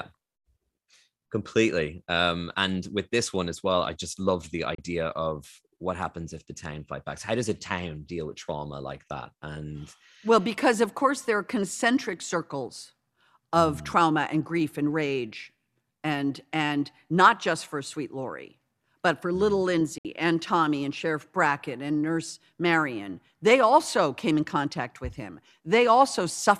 Completely. Um, and with this one as well, I just loved the idea of what happens if the town fight backs how does a town deal with trauma like that and well because of course there are concentric circles of mm. trauma and grief and rage and and not just for sweet laurie but for mm. little lindsay and tommy and sheriff brackett and nurse marion they also came in contact with him they also